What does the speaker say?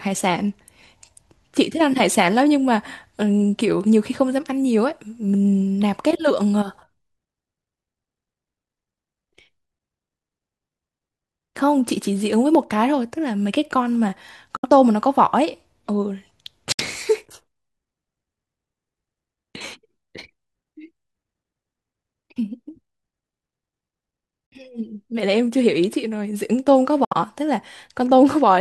hải sản. Chị thích ăn hải sản lắm nhưng mà ừm, kiểu nhiều khi không dám ăn nhiều ấy, mình nạp cái lượng ờ, Không, chị chỉ dị ứng với một cái thôi, tức là mấy cái con mà con tôm mà nó có vỏ ấy. Ừ, mẹ là em chưa hiểu ý chị rồi, dị ứng tôm có vỏ, tức là con tôm có vỏ